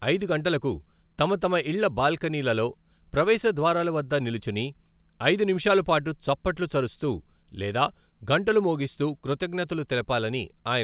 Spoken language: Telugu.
ఐదు గంటలకు తమతమ ఇళ్ల బాల్కనీలలో, ప్రవేశ ద్వారాలవద్ద నిలుచుని ఐదు నిమిషాలపాటు చప్పట్లు చరుస్తూ లేదా గంటలు మోగిస్తూ కృతజ్ఙతలు తెలపాలని ఆయన